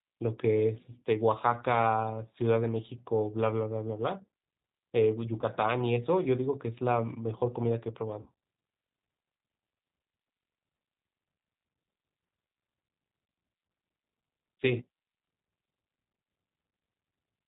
lo que es este Oaxaca, Ciudad de México, bla, bla, bla, bla, bla, eh, Yucatán y eso, yo digo que es la mejor comida que he probado. Sí,